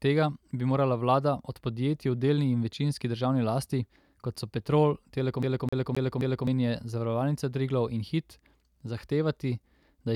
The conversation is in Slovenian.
tega bi morala vlada od podjetij v delni in večinski državni lasti, kot so Petrol, Telekom Slovenije, Zavarovalnica Triglav in Hit, zahtevati, da